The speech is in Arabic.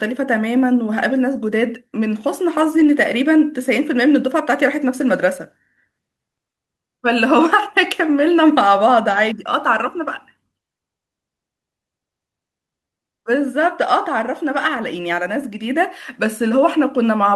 مختلفة تماما وهقابل ناس جداد من حسن حظي ان تقريبا 90% من الدفعة بتاعتي راحت نفس المدرسة فاللي هو احنا كملنا مع بعض عادي اه اتعرفنا بقى بالظبط اه اتعرفنا بقى على يعني على ناس جديدة بس اللي هو احنا كنا مع